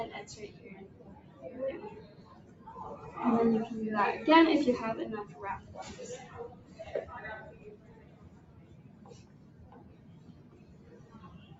an X right here. Yeah. And then you can do that again if you have enough wrap ones.